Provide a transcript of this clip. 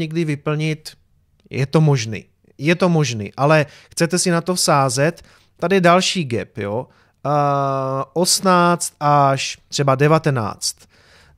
někdy vyplnit? Je to možný. Je to možný, ale chcete si na to vsázet? Tady je další gap, jo? Uh, eh, 18 až třeba 19